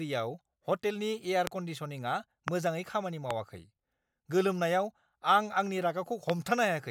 ह'टेलनि एयार क'न्डिसनिंआ मोजाङै खामानि मावाखै, गोलोमनायाव आं आंनि रागाखौ हमथानो हायाखै!